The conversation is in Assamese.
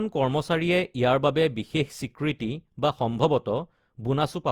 কৰ্মচাৰীয়ে ইয়াৰ বাবে বিশেষ স্বীকৃতি বা সম্ভৱতঃ বোনাচো